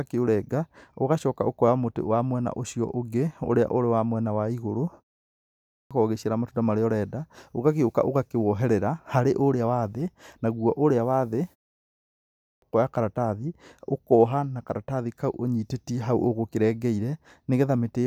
ũgakĩũrenga ũgacoka ũkoya mũtĩ wa mwena wa ũcio ũngĩ ũrĩa ũrĩ wa mwena wa ĩgũrũ, ũgakorwo ũgĩcĩara matunda marĩa ũrenda. Ũgagĩũka ũgakĩwoherera harĩ ũrĩa wa thĩ, naguo ũrĩa wa thĩ, ũkoya karatathi ũkoha na karatathi kau ũnyitĩtie hau ũgũkĩrengeire, nĩgetha mĩtĩ